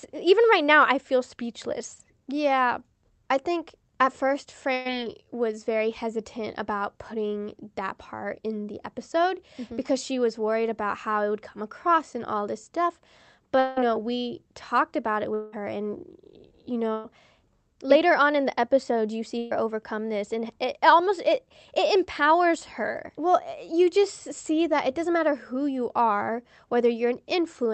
even right now i feel speechless yeah i think at first, Franny was very hesitant about putting that part in the episode mm-hmm. because she was worried about how it would come across and all this stuff. But, know, we talked about it her, and, you know, later on in the episode you see her overcome this and it almost it it empowers her well you just see that it doesn't matter who you are whether you're an